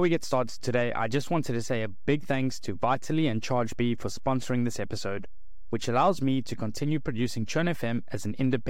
we get started today, I just wanted to say a big thanks to Vitally and ChargeBee for sponsoring this episode, which allows me to continue producing Churn FM as an independent